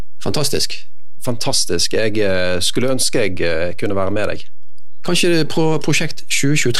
Fantastisk. Fantastisk. Jeg eh, skulle ønske jeg eh, kunne være med deg. Kanskje på prosjekt 2023.